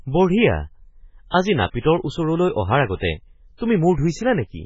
বঢ়িয়া! আজি নাপিতৰ ওচৰলৈ অহাৰ আগতে তুমি মূৰ ধুইছিলা নেকি?